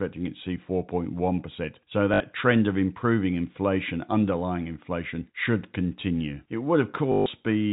expecting it to see 4.1%. So that trend of improving inflation, underlying inflation, should continue. It would, of course, be